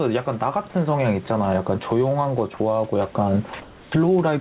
약간 나 같은 성향 있잖아. 약간 조용한 거 좋아하고, 약간 슬로우 라이프